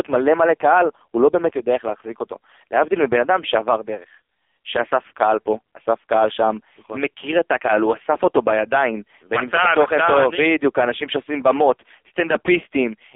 מלא מלא קהל, הוא לא באמת יודע איך להחזיק אותו. להבדיל מבן אדם שעבר דרך. שאסף קהל פה, אסף קהל שם, נכון. מכיר את הקהל, הוא אסף אותו בידיים, בין אם זה בתוכן אתה, טוב, אני... בדיוק, אנשים שעושים במות, סטנדאפיסטים,